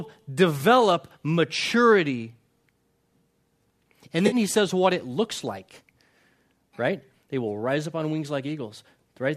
develop maturity. And he says what it looks like, right? They will rise up on wings like eagles, right?